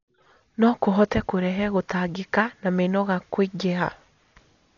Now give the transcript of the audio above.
No kũhote kũrehe gũtangĩka na mĩnoga kũingĩha